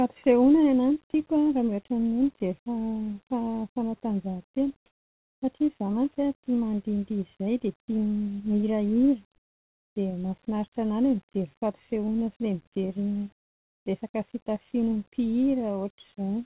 fampisehoana ny anà no tiako a raha miohatra amin'ny hoe mijery fanatanjahantena satria izaho mantsy a tia mandihindihy izay dia tia mihirahira, dia mahafinaritra anà ilay mijery fampisehoana sy ilay mijery resaka fitafian'ny mpihira ohatr'izany